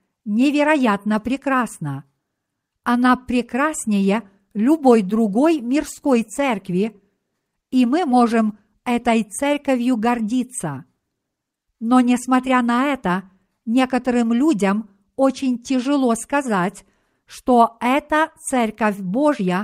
невероятно прекрасна. Она прекраснее любой другой мирской церкви, и мы можем этой церковью гордиться. Но несмотря на это, некоторым людям очень тяжело сказать – что эта церковь Божья